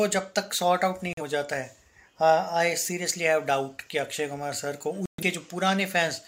जब तक sort out नहीं हो जाता है आई सीरियसली हैव डाउट कि अक्षय कुमार सर को उनके जो पुराने फैंस